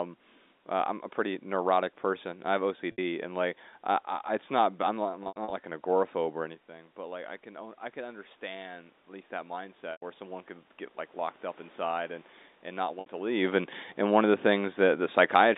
uh, I'm a pretty neurotic person. I have OCD, and like, I, I, it's not I'm, not not. like an agoraphobe or anything, but like, I can own, I can understand at least that mindset where someone could get like locked up inside and and not want to leave. And and one of the things that the psychiatrist